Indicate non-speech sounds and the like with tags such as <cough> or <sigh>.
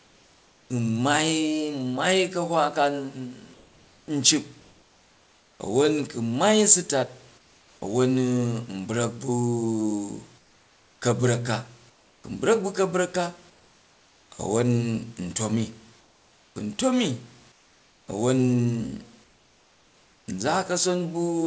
n mai, n mai kahwa ka <hesitation> n cip a̱won ku̱ n mai u̱ su tat a̱won n brak bu̱ ka̱brak ka, ku nbrak bu̱ ka̱brak ka a̱wor n tom mi, ku̱ ntomi won nza ka̱son bu̱